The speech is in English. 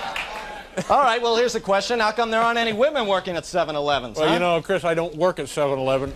All right, well, here's a question. How come there aren't any women working at 7 Eleven? Well, huh? you know, Chris, I don't work at 7 Eleven,